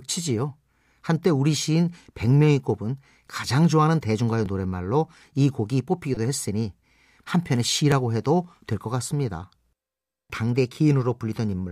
극치지요. 한때 우리 시인 100명이 꼽은 가장 좋아하는 대중가요 노랫말로 이 곡이 뽑히기도 했으니 한편의 시라고 해도 될 것 같습니다. 당대 기인으로 불리던 인물